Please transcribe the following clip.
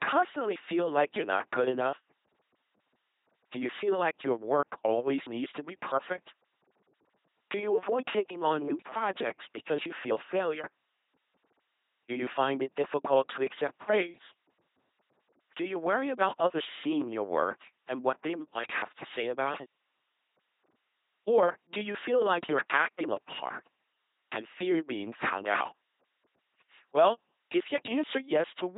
constantly feel like you're not good enough? Do you feel like your work always needs to be perfect? Do you avoid taking on new projects because you feel failure? Do you find it difficult to accept praise? Do you worry about others seeing your work and what they might have to say about it? Or do you feel like you're acting a part and fear being found out? Well, if you answer yes to